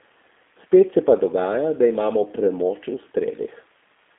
Spet se pa dogaja, da imamo premoč v strelih.